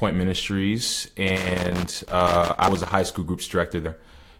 Point Ministries, and uh, I was a high school groups director there,